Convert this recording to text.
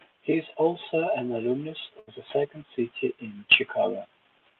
He is also an alumnus of The Second City in Chicago.